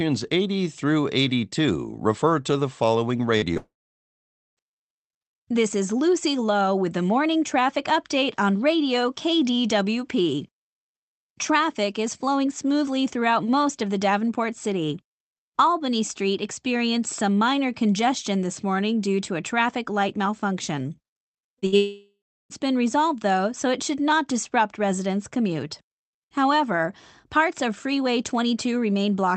80 through 82 refer to the following radio This is Lucy Lowe with the morning traffic update on Radio KDWP. Traffic is flowing smoothly throughout most of the Davenport city. Albany Street experienced some minor congestion this morning due to a traffic light malfunction. The been resolved, though, so it should not disrupt residents' commute. However, parts of Freeway 22 remain blocked